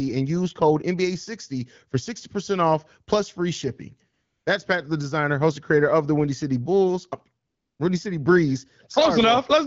and use code NBA60 for 60% off plus free shipping. That's Pat the Designer, host and creator of the Windy City Bulls. Windy City Breeze. Sorry, Close enough. Bro. Let's